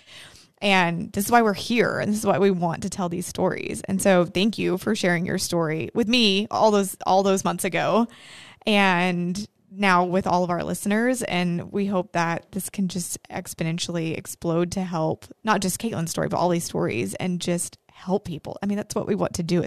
And this is why we're here. And this is why we want to tell these stories. And so thank you for sharing your story with me all those all those months ago. And now with all of our listeners. And we hope that this can just exponentially explode to help not just Katelyn's story, but all these stories and just help people. I mean, that's what we want to do